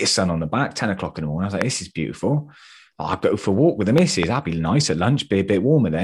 of sun on the back, ten o'clock in the morning. I was like, "This is beautiful." Oh, i go for a walk with the missus. That'd be nice at lunch. Be a bit warmer